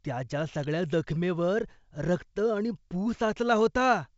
त्याच्या सगळ्या जखमेवर रक्त आणि पू साचला होता.